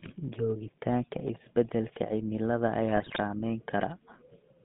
Joogitaanka isbeddelka cimilada ayaa saameyn kara.